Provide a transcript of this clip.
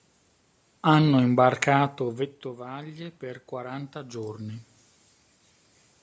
Hanno imbarcato vettovaglie per quaranta giorni.